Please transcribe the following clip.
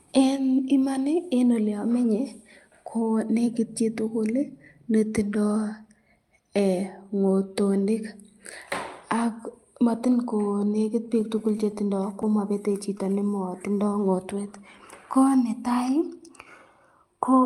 Eng Iman ,eng oleamenye ko nekit chitukul netindo ngotonik ak matin konekit chitukul netindo ,komabete chito nematindo ngotwet, ko netai ko